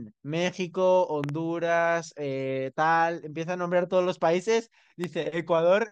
México, Honduras, eh, tal, empieza a nombrar todos los países, dice Ecuador,